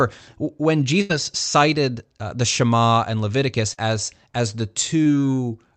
when Jesus cited uh, the Shema and Leviticus as as the two